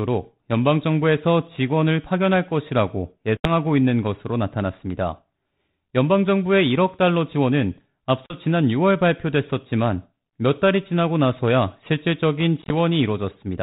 있도록 연방 정부에서 직원을 파견할 것이라고 예상하고 있는 것으로 나타났습니다. 연방 정부의 1억 달러 지원은 앞서 지난 6월 발표됐었지만 몇 달이 지나고 나서야 실질적인 지원이 이루어졌습니다.